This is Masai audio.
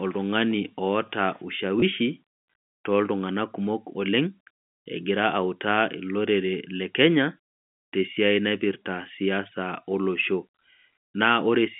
oltung'ani oata ushawishi tooltung'anak kumok oleng', egira autaa olorere le Kenya, te esiai naip[irta siasa olosho. Naa ore